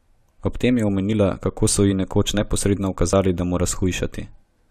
Ob tem je omenila, kako so ji nekoč neposredno ukazali, da mora shujšati.